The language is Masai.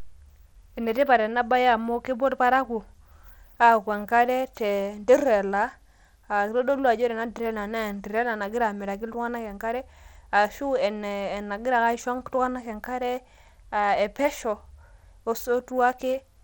ene tipata ena bae amu kepuo irparakuo aaoku enkare tentirela, aa kitodolu ajo ore tirela naa entirela nagira amiraki iltung'anak ,ashu enagira ake aisho iltung'anak enkare epesho.o sotua ake,